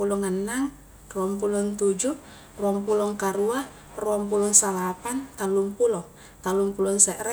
pulong annang, ruang pulong tuju, ruang pulong karua, ruang pulong salapang, tallung pulo, tallung pulong sere,